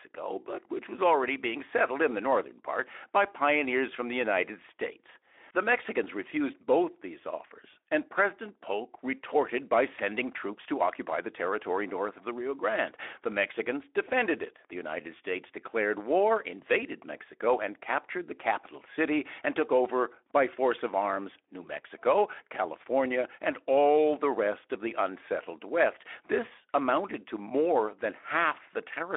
Mexico, but which was already being settled in the northern part by pioneers from the United States. The Mexicans refused both these offers, and President Polk retorted by sending troops to occupy the territory north of the Rio Grande. The Mexicans defended it. The United States declared war, invaded Mexico, and captured the capital city and took over by force of arms New Mexico, California, and all the rest of the unsettled West. This amounted to more than half the